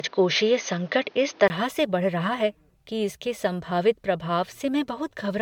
राजकोषीय संकट इस तरह से बढ़ रहा है कि इसके संभावित प्रभाव से मैं बहुत घबरा